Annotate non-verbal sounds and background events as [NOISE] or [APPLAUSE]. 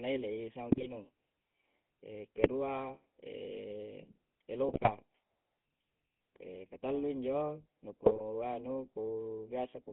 punaela'i sapinu [HESITATION] kerua [HESITATION] loka kattalu injo muko [HESITATION] anu ko gasse ko